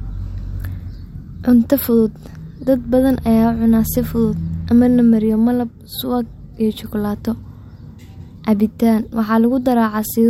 Cunta futhut, dadbathan Aya cunah si futhut amah lamariyah malab, suwag iyo jokulato, cabitaan waxa lagu darah casiro